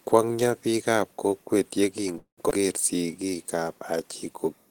Kikwongyo biik ab kokwee ye king koger sikiik ab Haji ko